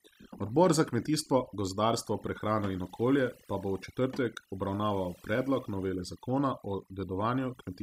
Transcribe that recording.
Odbor za kmetijstvo, gozdarstvo, prehrano in okolje pa bo v četrtek obravnaval predlog novele zakona o dedovanju